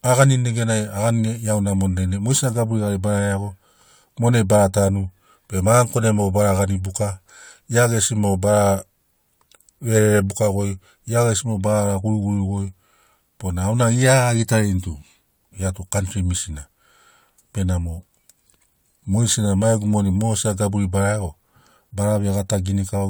aḡanini neganai aḡani- iaunamoni dainai moḡesina gaburi ḡari bara iaḡo monai bara tanu be maḡani- kone mo bara ḡani- buka. Ḡia ḡesi moḡo bara vererebuka-ḡoi. Ḡia ḡesi mo baḡara ḡuriḡuriḡoi bona auna ḡia aḡitarini tu ḡia tu kantri misina benamo moḡesina ma ḡegu moni moḡesina gaburi bara iaḡo bara veḡata ginikau